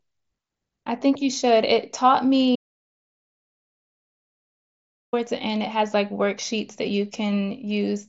I think you should. It taught me towards the end, it has like worksheets that you can use